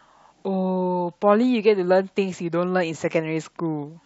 oh poly you get to learn things you don't learn in secondary school